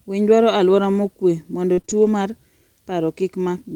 Winy dwaro aluora mokwe mondo tuo mar paro kik makgi.